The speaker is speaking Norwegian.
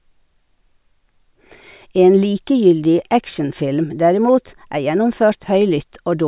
En likegyldig actionfilm, derimot, er gjennomført høylytt og